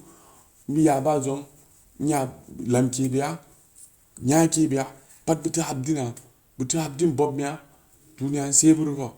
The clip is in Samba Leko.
nya ba zong nya lamkebeya nyaah ke beya pat beu teu habdina beu teu habdin bobm beya duniya in se bureu kou